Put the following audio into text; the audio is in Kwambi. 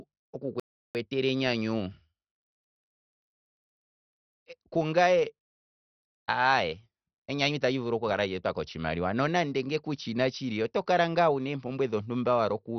tuu oku kweetela enyanyu? Kungaye ayeee, enyanyu itali vulu kukala lyeetwa kotshimaliwa nonande ngele kutshina oto kala wuna eembumbwe dhimwe wapumbwa